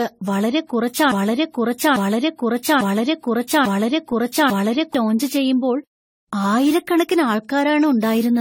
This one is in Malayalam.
വളരെ കുറച്ച് ലോഞ്ച് ചെയ്യുമ്പോൾ ആയിരക്കണക്കിന് ആള്‍ക്കാരാണ് ഉണ്ടായിരുന്നത്.